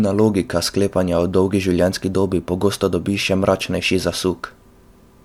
logika sklepanja o dolgi življenjski dobi pogosto dobi še mračnejši zasuk.